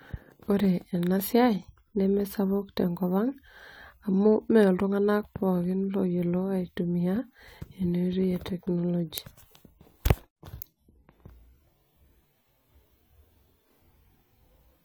Ore ena siai nemesapuk tenkopang' amu mee iltung'anak kumok ooyiolo aitumia enasiai e technology.